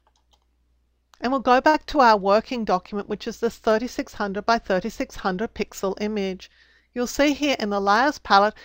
And we'll go back to our working document which is this 3600 by 3600 pixel image. You'll see here in the layers palette